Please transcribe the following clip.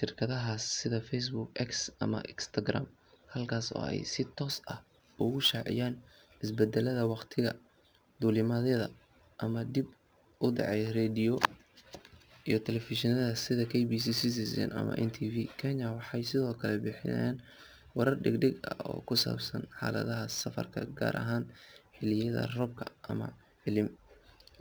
shirkadahaas sida Facebook, X ama Instagram halkaas oo ay si toos ah ugu shaaciyaan isbeddellada waqtiga duulimaadyada ama dib u dhacyada. Radio iyo telefishinada sida KBC, Citizen TV ama NTV Kenya waxay sidoo kale bixiyaan warar degdeg ah oo ku saabsan xaaladaha safarka gaar ahaan xilliyada roobabka ama